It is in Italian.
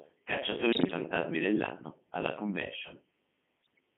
Cacciatore di Fantasmi dell'Anno alla convention.